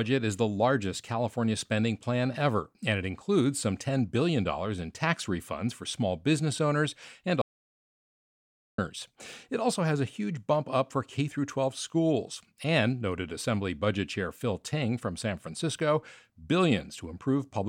budget is the largest California spending plan ever, and it includes some $10 billion in tax refunds for small business owners and all earners. It also has a huge bump up for K 12 schools, and, noted Assembly Budget Chair Phil Ting from San Francisco, billions to improve public